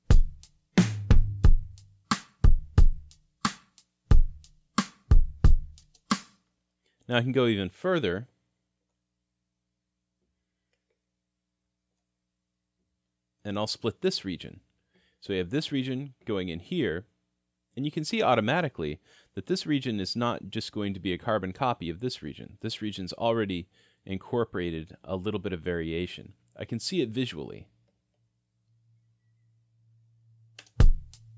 Now I can go even further. And I'll split this region. So we have this region going in here. And you can see automatically that this region is not just going to be a carbon copy of this region. This region's already incorporated a little bit of variation. I can see it visually.